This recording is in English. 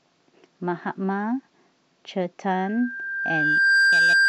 Mahatma Chetan and Sellapan